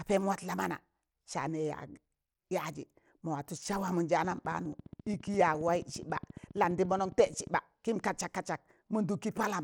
pẹm wat la mana, saanẹị yag yaazị mọ watu sa wamanjaanan ɓaanụ, ịkị ya waịzi sị ɓa, landị mọnọn tẹsị ɓa kịn kasak kasak, ma lụkrị palam